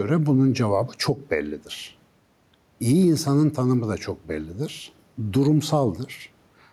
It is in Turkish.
göre bunun cevabı çok bellidir. İyi insanın tanımı da çok bellidir. Durumsaldır.